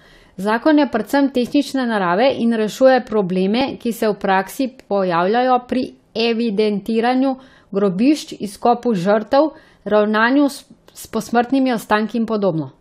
Zakon je predvsem tehnične narave in rešuje probleme, ki se v praksi pojavljajo pri evidentiranju grobišč, izkopu žrtev, ravnanju s posmrtnimi ostanki in podobno.